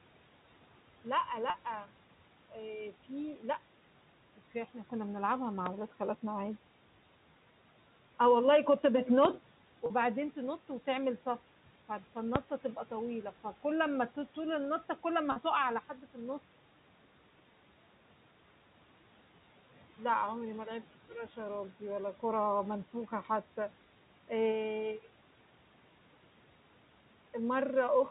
لا لا إيه في لا في احنا كنا بنلعبها مع اولاد خالاتنا عادي اه والله كنت بتنط وبعدين تنط وتعمل صف ف- فالنطه تبقى طويله فكل ما ت- طول النطه كل ما هتقع على حد في النص لا عمري ما لعبت كرة شراب دي ولا كرة منفوخة حتى إيه مرة